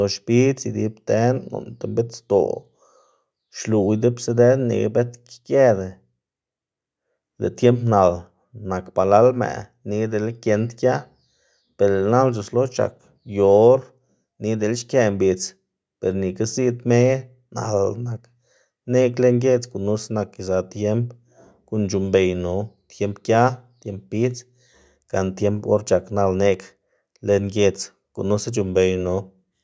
xbidz idib dën noꞌnda mbidzdoꞌ xluꞌw idibsa dën nika bët geda xna, lëꞌ tiemb nal nak balal mëꞌ nika dele giend gia er lëꞌ nal c̲h̲uslo c̲h̲ak yu or nika dele xkëꞌ mbidz ber nika ziꞌd me nal nak. Neꞌg lën giedz gunusa nak iza tiemb guꞌn c̲h̲uꞌnnbeynu tiemb gia, tiemb bidz gana tiemb or c̲h̲al neꞌg lën giedz, gunusa c̲h̲uꞌnnbeynu.